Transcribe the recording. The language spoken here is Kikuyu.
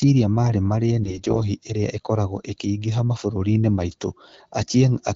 "Ngwĩciria maarĩ marĩe ni njohi iria ikoragwo ikĩingĩha mabũrũri-inĩ maitũ, " Ochieng '